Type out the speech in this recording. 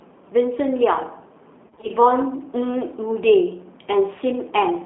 Vincent Leow Yvonne Ng Uhde and SIM Ann